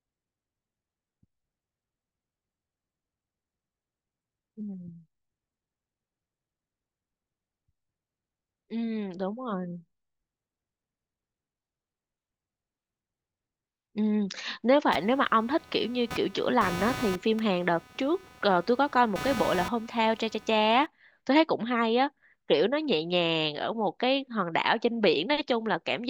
Ừ. ừ đúng rồi Ừ. Nếu vậy nếu mà ông thích kiểu như kiểu chữa lành á thì phim Hàn đợt trước ờ, tôi có coi một cái bộ là hôm Hometown Cha Cha Cha á. tôi thấy cũng hay á kiểu nó nhẹ nhàng ở một cái hòn đảo trên biển nói chung là cảm